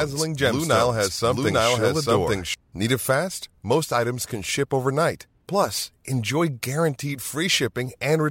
dazzling gemstones, Blue Nile has something she'll adore. Need it fast? Most items can ship overnight. Plus, enjoy guaranteed free shipping and